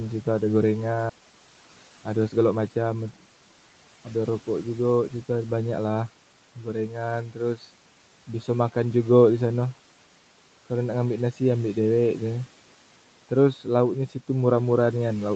situ ado gorengan, ado segalek macam mak tu, ado rokok jugo situ ado banyak lah, gorengan tros biso makan jugo disano, kalo nak ngembek nasik ambek dewek tu ye, tros laoknyo situ murah- murah nian